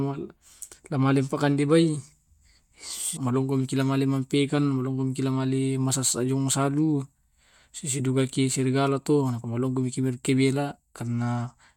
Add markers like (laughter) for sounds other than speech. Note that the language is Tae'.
mualla pakandibai. (unintelligible) si malonggoki malai ampekan malonggokilao malai (unintelligible) masesseng masalu. Sisidugaki serigala to, nappa marilompoki lao maki bela karena